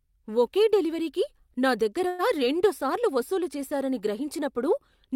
ఒకే డెలివరీకి నా దగ్గర రెండుసార్లు వసూలు చేశారని గ్రహించినప్పుడు